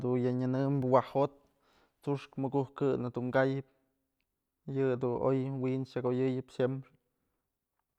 dun ya nyënëm waj jot t'suxk mukuk këw kayëp yëdun o'o wi'in xak oyëyëp siemprem.